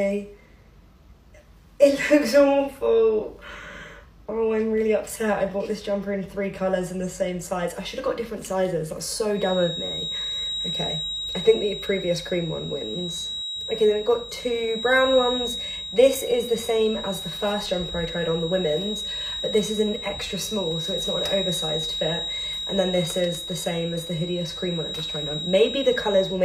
It looks awful. Oh, I'm really upset. I bought this jumper in three colours in the same size. I should have got different sizes. That's so dumb of me. Okay, I think the previous cream one wins. Okay, then we've got two brown ones. This is the same as the first jumper I tried on, the women's, but this is an extra small, so it's not an oversized fit. And then this is the same as the hideous cream one I just tried on. Maybe the colours will